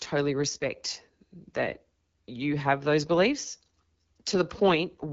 totally respect that you have those beliefs to the point